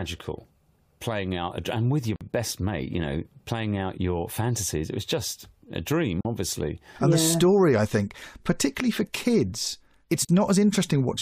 magical playing out, and with your best mate, you know, playing out your fantasies. It was just a dream, obviously. And yeah. the story, I think, particularly for kids, it's not as interesting watching